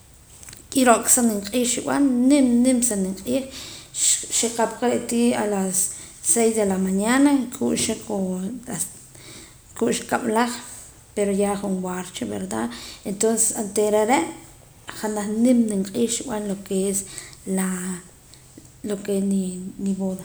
kiro' aka sa nim q'iij xib'an nim nim sa nim q'iij xikap cha re' tii' je' las seis de la mañana ku'xa kab'laj pero ya junwaar cha verda entonces oontera are' junaj nim nimq'iij lo que es la lo que es mi boda.